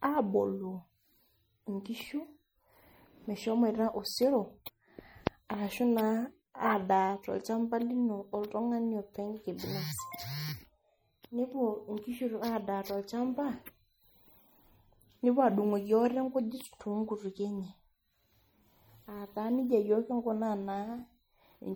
aboloo nkishu meshomoito osero ashu adaa tolchampa lino oltungani openy kibinafsi .nepuo nkishu aadanya tolchampa nepuo adungoki ate nkujit toonkutukie enye aata taa nejia kinkunaa yiok